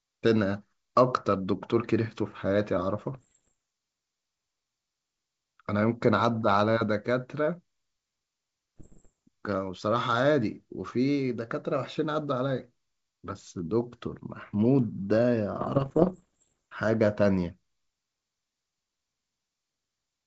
تنقه اكتر دكتور كرهته في حياتي اعرفه انا يمكن عدى عليا دكاتره كانوا بصراحه عادي وفي دكاتره وحشين عدى عليا بس دكتور محمود ده يا عرفة حاجة تانية